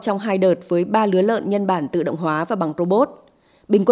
trong hai đợt với 3 lứa lợn nhân bản tự động hóa và bằng robot. Bình quân